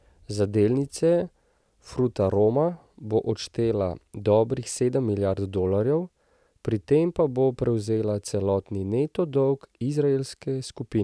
Za delnice Frutaroma bo odštela dobrih sedem milijard dolarjev, pri tem pa bo prevzela celotni neto dolg izraelske skupine.